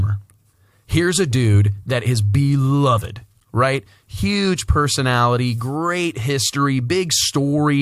Here's a dude that is beloved, right? Huge personality, great history, big story,